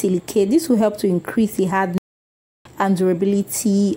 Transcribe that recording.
silicate this will help to increase the hardness and durability